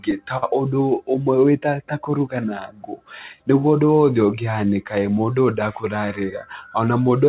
ta ũndũ ũmwe wĩ ta kũruga na ngũ, nĩguo ũndũ o wothe ũngĩhanĩka-ĩ, mũndũ ũyũ ndakũrarĩra, ona mũndũ